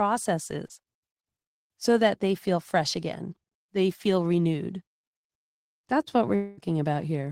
processes so that they feel fresh again? They feel renewed. That's what we're talking about here.